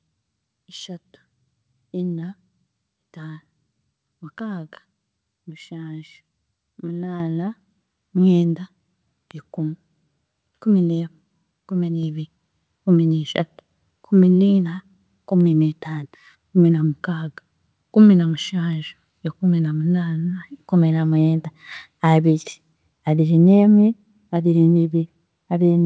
ishatu, ina, itaano, mukaaga, mushanju, munaana, mwenda, ikumi, kumineemwe, kuminiibiri, kuminiishatu, kuminiina, kuminiitaano, kuminamukaaga, kuminamushanju, ikuminamunaana, ikuminamwenda, abiri, abarineemwe, abiriniibiri,